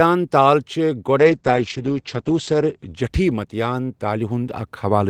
تال چھِ گۄڈے طے شُدٕ چتھوسر جٹھی متیان تالہِ ہُنٛد اکھ حوالہٕ